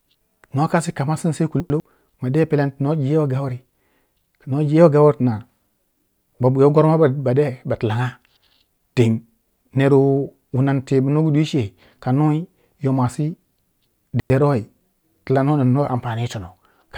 no kasi kama sindisei kulou ma de pelendi tuno je we gaure bwabwiya wu goro mo ba de batilanga teng, ner wu nang tibu nugu dwi chei mwasi deroi tilano nindo ampani yitono